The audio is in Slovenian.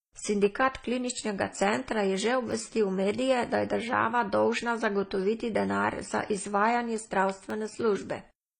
Sindikat kliničnega centra je že obvestil medije, da je država dolžna zagotoviti denar za izvajanje zdravstvene službe.